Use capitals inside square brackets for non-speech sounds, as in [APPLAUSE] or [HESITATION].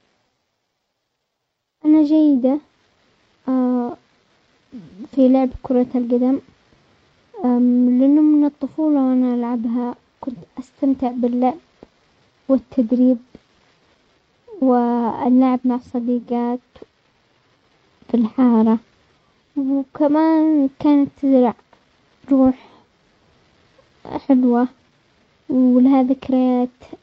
انا جيدة [HESITATION] في لعب كرة القدم، [HESITATION] لانه من الطفولة وانا العبها، كنت استمتع باللعب والتدريب و [HESITATION] اللعب مع الصديقات في الحارة، وكمان كانت تروح حلوة ولها ذكريات